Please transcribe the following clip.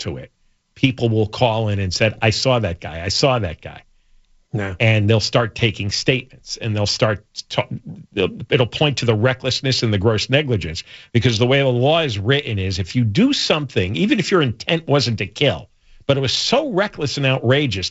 to it, people will call in and said, "I saw that guy. I saw that guy." No. And they'll start taking statements, and they'll start. it'll point to the recklessness and the gross negligence because the way the law is written is if you do something, even if your intent wasn't to kill, but it was so reckless and outrageous